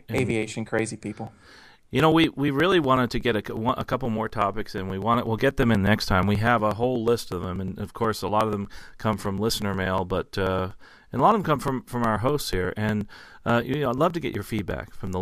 aviation crazy people. You know, we, we really wanted to get a, a couple more topics, and we want it, we'll get them in next time. We have a whole list of them, and of course, a lot of them come from listener mail, but uh, and a lot of them come from from our hosts here. And uh, you know, I'd love to get your feedback from the